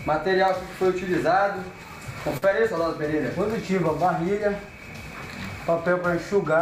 material que foi utilizado. Conferência, Lado Pereira. Positiva, barrilha, papel para enxugar